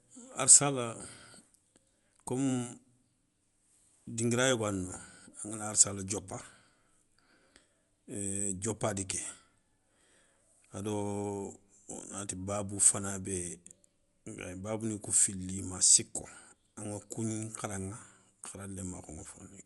arsala komou dinguira yogani no, angana arssala diopa, éé diopadi ké, ado wonati babou fana bé, babou ni kou fili ma siko aŋa kou nkharaŋa khara lémakhou ŋa foné.